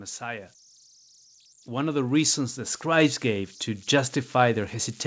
Messiah. One of the reasons the scribes gave to justify their